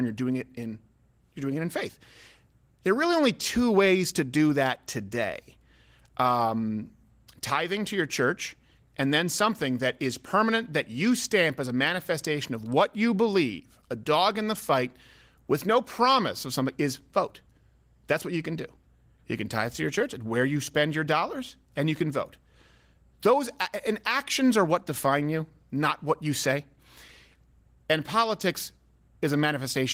You're doing it in, you're doing it in faith. There are really only two ways to do that today. Um, tithing to your church and then something that is permanent that you stamp as a manifestation of what you believe, a dog in the fight with no promise of something, is vote. That's what you can do. You can tie it to your church and where you spend your dollars, and you can vote. Those and actions are what define you, not what you say. And politics is a manifestation